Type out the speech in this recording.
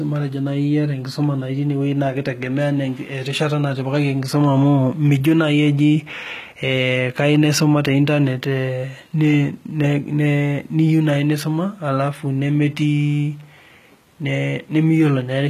nisumare matejo ieta nkisuma natii ineweji naa keitegemea erishata natipikaki enkisuma amuu mijo naii eji kayeu naisuma te internet niyeu nai nisuma alafu nemetii nimiyiolo naa